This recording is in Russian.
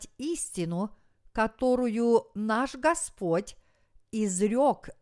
истину, которую наш Господь изрек